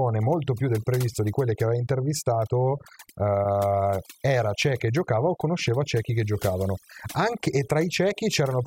molto più del previsto di quelle che aveva intervistato, uh, era cieca e giocava o conosceva ciechi che giocavano. Anche, e tra i ciechi c'erano